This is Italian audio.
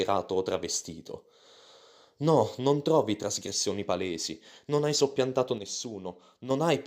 mascherato o travestito. No, non trovi trasgressioni palesi, non hai soppiantato nessuno, non hai